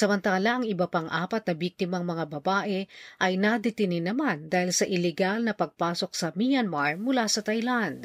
Samantala, ang iba pang apat na biktimang mga babae ay nadetini naman dahil sa ilegal na pagpasok sa Myanmar mula sa Thailand.